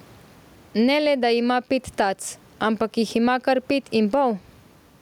Ne le da ima pet tac, ampak jih ima kar pet in pol.